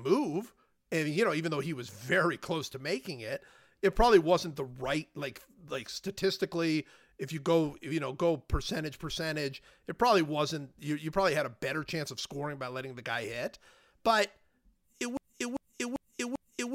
move. And you know, even though he was very close to making it, it probably wasn't the right like like statistically if you go you know go percentage percentage it probably wasn't you, you probably had a better chance of scoring by letting the guy hit but it was